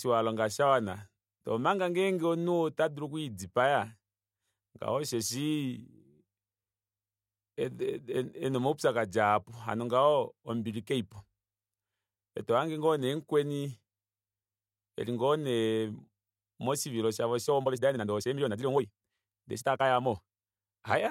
walonga oshawana ndee omanga ngenge omunhu otadulu okulidipaya ngaho osheshi ena omaupyakadi mahapu hano ngaho ombili kaipo ndee tohange ngoo nee mukweni elingo nee moshivilo shavo shohombo veshidanene nande oshee million dili omugoyi ndee eshi taakaya aamo aye